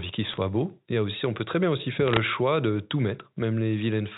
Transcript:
qu'ils soient beaux. Et aussi, on peut très bien aussi faire le choix de tout mettre, même les vilaines